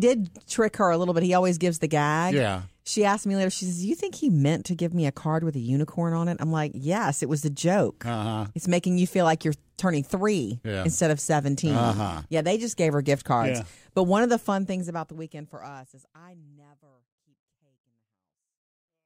did trick her a little bit. He always gives the gag. Yeah. She asked me later, she says, You think he meant to give me a card with a unicorn on it? I'm like, Yes, it was a joke. Uh-huh. It's making you feel like you're turning three yeah. instead of 17. Uh-huh. Yeah, they just gave her gift cards. Yeah. But one of the fun things about the weekend for us is I never keep cake in the house.